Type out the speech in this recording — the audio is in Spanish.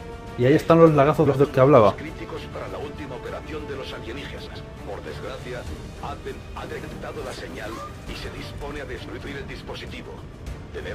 Y ahí están los lagazos de los que hablaba. ha detectado la señal y se dispone a destruir el dispositivo. Debemos